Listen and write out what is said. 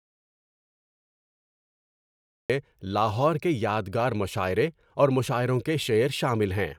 میں لاہور کے یادگار مشاعرے اور مشاعروں کے شعر شامل ہیں۔